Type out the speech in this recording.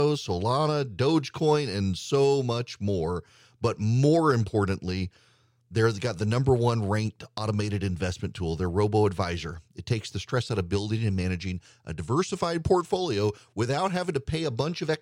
Solana, Dogecoin, and so much more. But more importantly, They've got the number one ranked automated investment tool, their robo advisor. It takes the stress out of building and managing a diversified portfolio without having to pay a bunch of